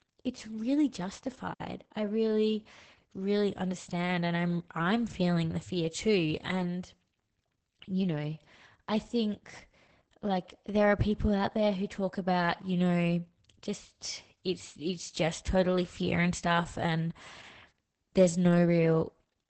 it's really justified. I really, really understand, and I'm I'm feeling the fear too. And you know, I think like there are people out there who talk about you know just it's it's just totally fear and stuff and there's no real